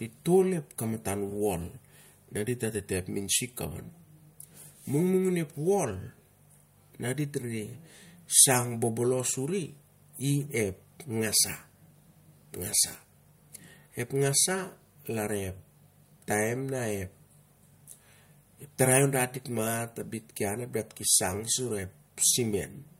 itol kamatan and, ga dit rere atete kaon. Mungmaangin ep and na dit rere shang bobolos suri ep nagasa, ep nagasa. Ep nagasa larep taim na ep. epsi tarai on dat dit mat, ap dit shang sur ep simen.